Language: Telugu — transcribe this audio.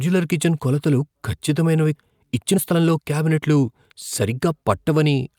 మాడ్యులర్ కిచెన్ కొలతలు ఖచ్చితమైనవి ఇచ్చిన స్థలంలో క్యాబినెట్లు సరిగ్గా పట్టవని